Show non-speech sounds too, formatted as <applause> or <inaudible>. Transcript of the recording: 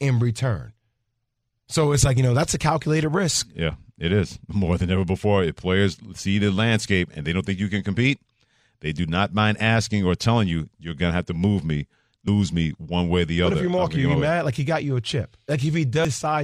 in return. So it's like, you know, that's a calculated risk. Yeah, it is. <laughs> More than ever before, if players see the landscape and they don't think you can compete, they do not mind asking or telling you, you're going to have to move me, lose me one way or the other. What if you're Mark, you be mad? Like he got you a chip. Like if he does decide